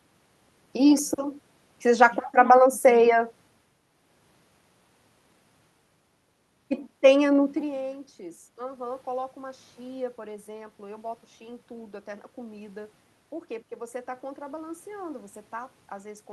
Isso. Você já contrabalanceia. que tenha nutrientes. Aham, coloca uma chia, por exemplo. Eu boto chia em tudo, até na comida. Por quê? Porque você está contrabalanceando. Você está, às vezes,